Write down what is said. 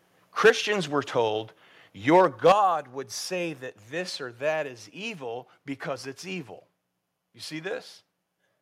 Christians were told, Your God would say that this or that is evil because it's evil. You see this?